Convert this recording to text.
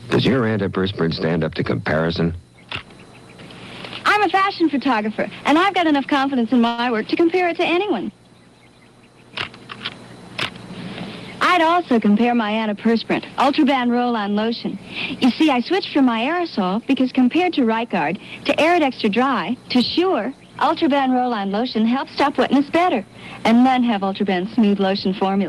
does your antiperspirant stand up to comparison? I'm a fashion photographer, and I've got enough confidence in my work to compare it to anyone. I'd also compare my antiperspirant, Ultra Ban Roll-On Lotion. You see, I switched from my aerosol because compared to Right Guard, to Arid Extra Dry, to Sure, Ultra Ban Roll-On Lotion helps stop wetness better, and none have Ultraban Smooth Lotion formula.